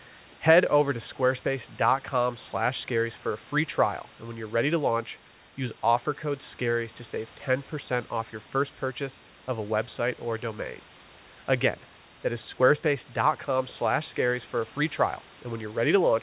Head over to squarespace.com slash scaries for a free trial. And when you're ready to launch, Use offer code SCARY to save 10% off your first purchase of a website or domain. Again, that is squarespace.com slash scaries for a free trial. And when you're ready to launch,